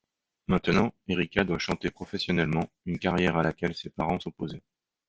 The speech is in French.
Maintenant, Erika doit chanter professionnellement, une carrière à laquelle ses parents s'opposaient.